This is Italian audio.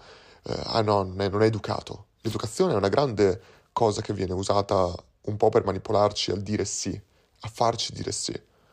eh, ah no, non è, non è educato. L'educazione è una grande cosa che viene usata un po' per manipolarci al dire sì, a farci dire sì,